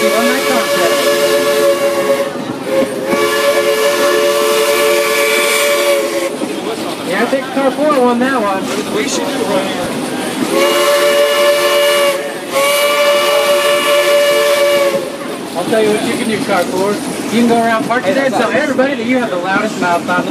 you won that contest. Yeah, I think car four won that one. We should do right here. tell you what you can do, carport. You can go around park today and tell everybody that you have the loudest mouth on the